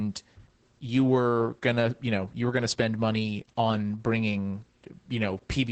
you were gonna you know you were gonna spend money on bringing you know PBR